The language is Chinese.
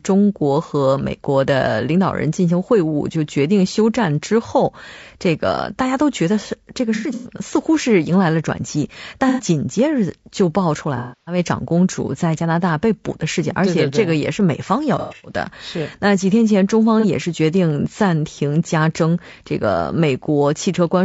中国和美国的领导人进行会晤，就决定休战之后，这个大家都觉得是这个事情似乎是迎来了转机，但紧接着就爆出来涨。公主在加拿大被捕的事件，而且这个也是美方要求的。是，那几天前，中方也是决定暂停加征这个美国汽车关